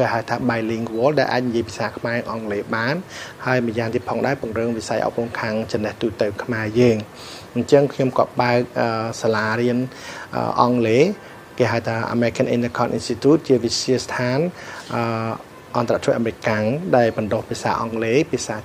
េហៅថា bilingual ដែលអាចនិយាយភាសាខ្មែរអង់គ្លេសបាន ហើយម្យ៉ាងទៀតផងដែរពង្រឹងវិស័យអប់រំខាងចំណេះទូទៅខ្មែរយើងអញ្ចឹងខ្ញុំក៏បើកសាលារៀនអង់គ្លេសគេហៅថា American Intercon Institute ជាវិទ្យាស្ថានអន្តរជាតិអាមេរិកដែលបណ្ដុះភាសាអង់គ្លេសភាសា